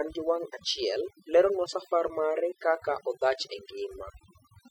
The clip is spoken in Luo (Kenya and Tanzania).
mani gi wang' achiel leronwa safar mare kaka odhach engima.